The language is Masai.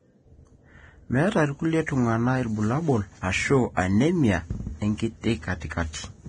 meeta ilkulie tunganaa ilbulabul ashu anemia ekatikakati.